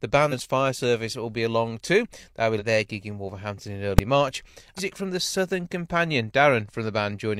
The band Fire Service will be along too. They'll be their gig in Wolverhampton in early March. music from the Southern Companion, Darren from the band, joining